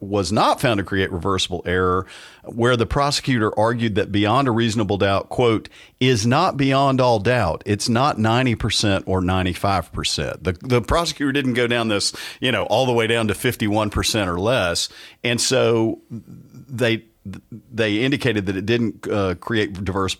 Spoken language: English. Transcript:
was not found to create reversible error, where the prosecutor argued that beyond a reasonable doubt, quote, is not beyond all doubt. It's not ninety percent or ninety five percent. The the prosecutor didn't go down this, you know, all the way down to fifty one percent or less, and so they they indicated that it didn't uh, create er,